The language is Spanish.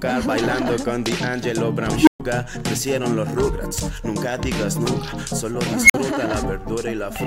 bailando con Angelo Brown Sugar. Crecieron los Rugrats. Nunca digas nunca. Solo disfruta la verdura y la